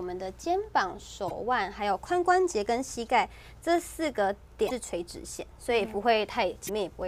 们的肩膀、手腕还有髋关节跟膝盖这四个点是垂直线，所以不会太面，也不会